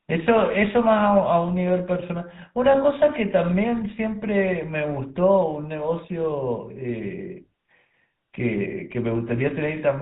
Eso, eso más a, a un nivel personal. Una cosa que también siempre me gustó, un negocio... eh, que, que me gustaría tener